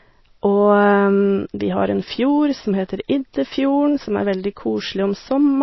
Og vi har en fjord som heter Iddefjorden, som er veldig koselig om sommeren.